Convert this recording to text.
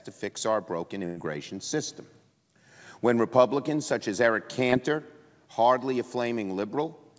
to fix our broken immigration system. When Republicans such as Eric Cantor, hardly a flaming liberal,